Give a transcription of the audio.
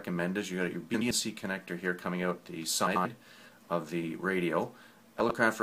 recommend is you got your BNC connector here coming out the side of the radio. Elecraft